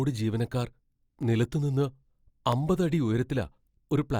board ജീവനക്കാർ നിലത്തു നിന്ന് അമ്പത് അടി ഉയരത്തിലാ ഒരു